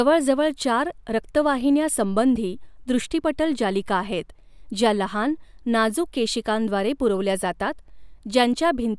जवळजवळ चार रक्तवाहिन्यासंबंधी दृष्टिपटल जालिका आहेत ज्या लहान, नाजूक केशिकांद्वारे पुरवल्या जातात, ज्यांच्या